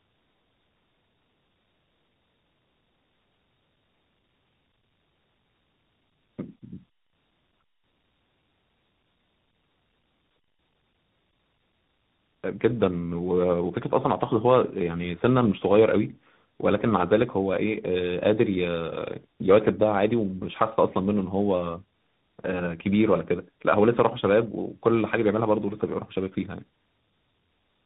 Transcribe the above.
جدا و- وفكره اصلا اعتقد هو يعني سنا مش صغير قوي ولكن مع ذلك هو ايه آه، قادر ي- يواكب ده عادي ومش حاسس اصلا منه ان هو آه، كبير ولا كده لا هو لسه روحه شباب وكل حاجه بيعملها برضه لسه بيبقى روحه شباب فيها يعني